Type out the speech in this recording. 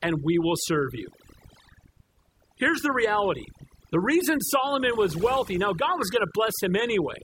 and we will serve you. Here's the reality the reason Solomon was wealthy, now God was going to bless him anyway,